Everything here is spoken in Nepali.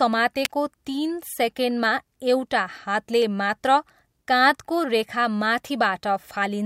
समातेको तिन सेकेन्डमा एउटा हातले मात्र काँधको रेखा माथिबाट फालिन्छ।